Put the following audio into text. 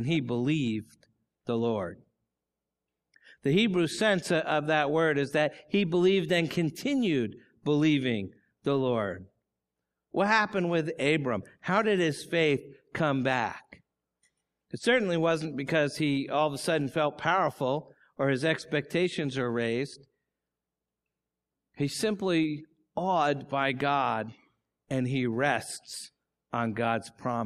he believed the Lord. The Hebrew sense of that word is that he believed and continued believing the Lord. What happened with Abram? How did his faith come back? It certainly wasn't because he all of a sudden felt powerful or his expectations are raised. He's simply awed by God and he rests on God's